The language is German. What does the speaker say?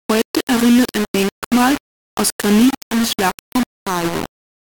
Heute erinnert ein Denkmal aus Granit an die Schlacht von Paju.